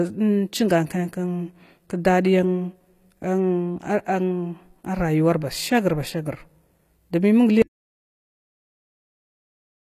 chinga an dadiya rawuwa basngr bashagr, dgi mung li bagani